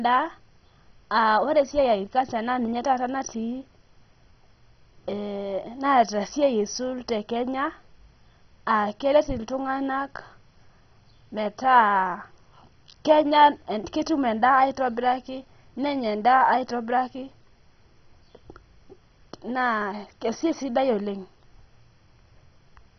ore esiai e agriculture [cs[ na ninye natii e naata esiai aisul tekenye aa keret ltunganak metaa kenya endaa aitobiraki nenya endaa aitobiraki na esiaia sidai oleng.